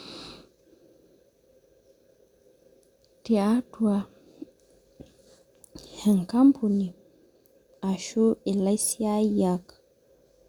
tiatua enkapuni ashu, ilaisiayiak